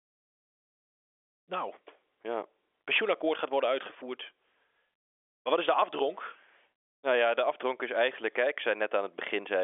Nou, ja. pensioenakkoord gaat worden uitgevoerd. Maar wat is de afdronk? Nou ja, de afdronk is eigenlijk, kijk, ik zei net aan het begin, zei